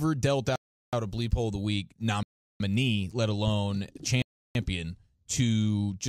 dealt out a bleep hole the week nominee, let alone champion, to